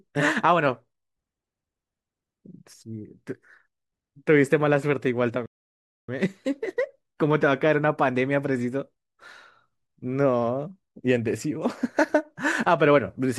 Ah, bueno, sí, Tuviste mala suerte igual también. ¿Cómo te va a caer una pandemia, preciso? No, y endecivo. Ah, pero bueno,